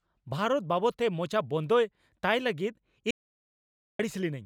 ᱵᱷᱟᱨᱚᱛ ᱵᱟᱵᱚᱫᱛᱮ ᱢᱚᱪᱟ ᱵᱚᱱᱫᱚᱭ ᱛᱟᱭ ᱞᱟᱹᱜᱤᱫ ᱟᱹᱲᱤᱥ ᱞᱤᱱᱟᱹᱧ